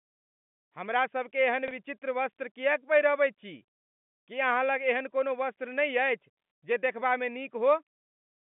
हमरा सभकेँ एहन विचित्र वस्त्र किएक पहिरबैत छी? की अहाँ लग एहन कोनो वस्त्र नहि अछि जे देखबामे नीक हो?